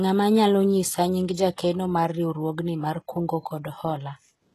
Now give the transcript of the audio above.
ng'ama nyalao nyisa nying jakeno mar riwruogni mar kungo kod hola ?